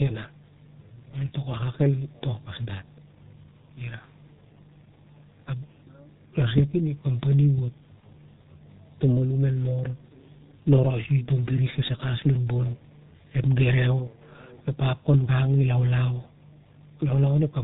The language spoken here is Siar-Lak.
a bel tok wakak el toh pas dat irak lausapeh ning ep company i wot to malun el nor noroi soi to bini kasai kawas lon bon ep gerew ep ap kon gang i laulau to laulau on ep